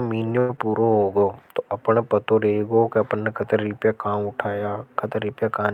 मीन्यों पूरो हो गो तो अपने पतो रहेगो कि अपने अतर रीपया कहां उठाया अतर रीपया कहां